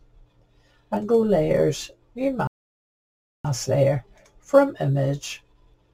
And go layers, new mask layer, from image,